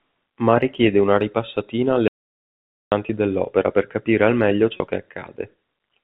Ma richiede una ripassatina alle importanti dell'opera per capire al meglio ciò che accade.